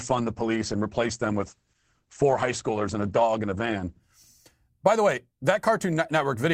defund the police and replace them with four high schoolers and a dog in a van. By the way, that Cartoon Network video